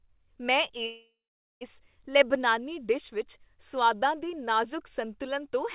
ਮੈਂ ਇਸ ਲੇਬਨਾਨੀ ਡਿਸ਼ ਵਿੱਚ ਸੁਆਦਾਂ ਦੇ ਨਾਜ਼ੁਕ ਸੰਤੁਲਨ ਤੋਂ